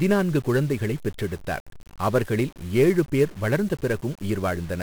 பதினான்கு குழந்தைகளைப் பெற்றெடுத்தார், அவர்களில் ஏழு பேர் வளர்ந்த பிறகும் உயிர் வாழ்ந்தனர்.